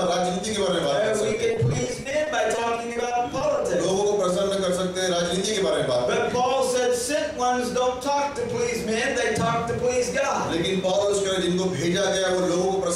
बारे राजनीति के बारे बात. we can please men by talking about politics. लोगों को प्रसन्न कर सकते राजनीति के बारे बात. But Paul said sent ones don't talk to please men, they talk to please God. लेकिन जिनको भेजा गया वो लोगों को